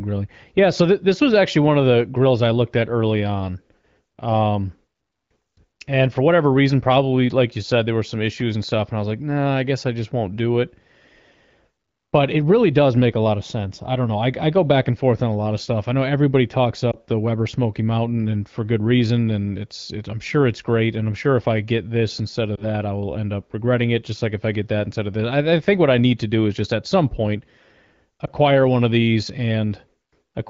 grilling. Yeah, so th- this was actually one of the grills I looked at early on. Um, and for whatever reason, probably like you said, there were some issues and stuff, and I was like, nah, I guess I just won't do it. But it really does make a lot of sense. I don't know. I, I go back and forth on a lot of stuff. I know everybody talks up the Weber Smoky Mountain, and for good reason. And it's, it, I'm sure it's great. And I'm sure if I get this instead of that, I will end up regretting it. Just like if I get that instead of this, I, I think what I need to do is just at some point acquire one of these and